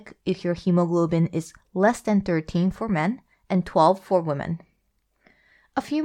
if your hemoglobin is less than 13 for men and 12 for women. A few